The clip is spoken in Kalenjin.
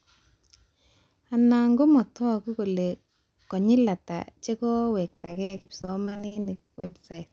Anan komatagu kole konyil ata chekowetakee kipsomanink website